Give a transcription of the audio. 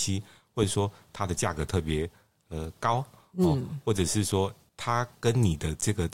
系，或者说它的价格特别呃高，嗯，或者是说它跟你的这个